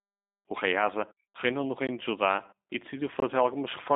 O rei Asa reinou no reino de Judá e decidiu fazer algumas reformas